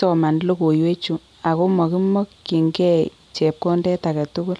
asisoman logoiywek chuu ago mokimokyingei chepkondet agetugul